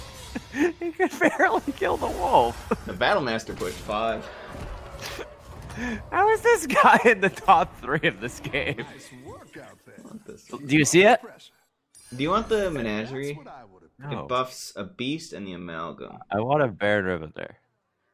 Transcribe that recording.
he could barely kill the wolf. The Battlemaster pushed five. How is this guy in the top three of this game? Do you see it? Do you want the menagerie? No. It buffs a beast and the amalgam. I want a bear driven there.